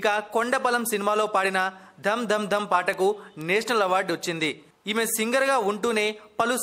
ఇక కొండపలం సినిమాలో పాడిన ధమ్ ధమ్ ధమ్ పాటకు నేషనల్ అవార్డు వచ్చింది ఈమె సింగర్గా ఉంటూనే పలు